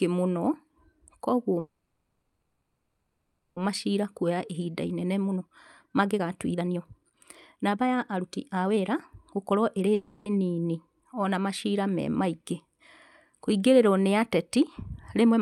mũno, koguo macira kũoya ihinda inene mũno mangĩgatũithanio. Namba ya arũti a wĩra gũkorwo ĩrĩ nini ona macira me maingĩ. Kũingĩrĩrwo nĩ ateti, rĩmwe